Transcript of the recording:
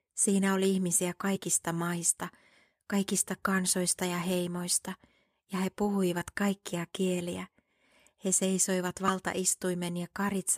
Siinä oli ihmisiä kaikista maista, kaikista kansoista ja heimoista, ja he puhuivat kaikkia kieliä, he seisoivat valtaistuimen ja karitsan